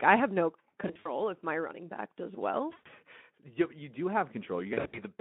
I have no control if my running back does well. you, you do have control. You got to be the